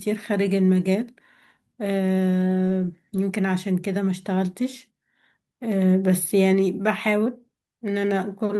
خارج المجال أه يمكن عشان كده ما اشتغلتش أه بس يعني بحاول ان انا كل